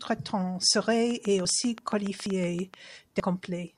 sous-traitants serait et est aussi qualifié d'incomplet.